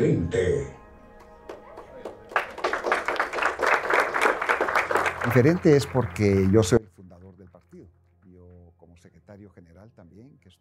presidente. Diferente es porque yo soy